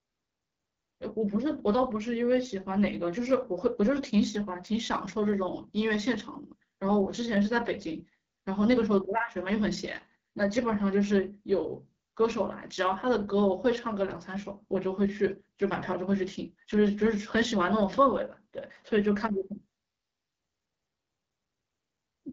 我不是，我倒不是因为喜欢哪个，就是我会，我就是挺喜欢，挺享受这种音乐现场的。然后我之前是在北京，然后那个时候读大学嘛，又很闲，那基本上就是有歌手来，只要他的歌我会唱个两三首，我就会去，就买票就会去听，就是就是很喜欢那种氛围吧。对，所以就看过。